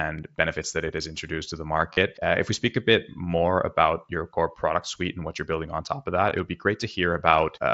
and benefits that it has introduced to the market. Uh, if we speak a bit more about your core product suite and what you're building on top of that, it would be great to hear about uh,